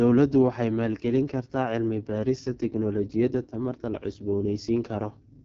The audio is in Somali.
Dawladdu waxay maalgelin kartaa cilmi-baarista tignoolajiyada tamarta la cusboonaysiin karo.